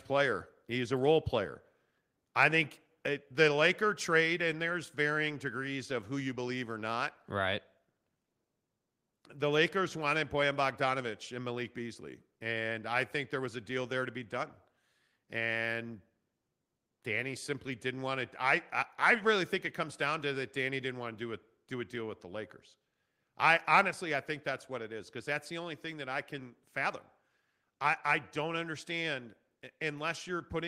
player. He's a role player. I think it, uh, the Laker trade, and there's varying degrees of who you believe or not. Right the Lakers wanted Bojan Bogdanovic and Malik Beasley. And I think there was a deal there to be done. And Danny simply didn't want to. I, I, I really think it comes down to that Danny didn't want to do a, do a deal with the Lakers. I honestly, I think that's what it is because that's the only thing that I can fathom. I, I don't understand, unless you're putting